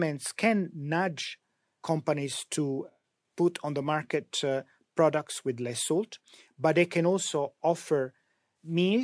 can nudge companies to put on the market uh, products with less salt, but they can also offer meals